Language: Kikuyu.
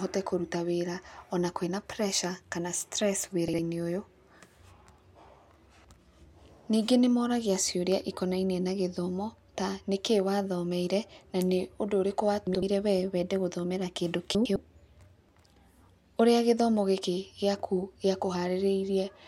ũhote kũruta wĩra ona kwĩna pressure kana stress wĩrainĩ ũyũ. Ningĩ nĩmoragia ciũria cikonainie na gĩthomo, ta nĩkĩĩ wathomeire na nĩũndũ ũrĩkũ watũmire wee wende gũthomera kĩndũ kĩu. Ũrĩa gĩthomo gĩkĩ gĩaku gĩakũharĩrĩirie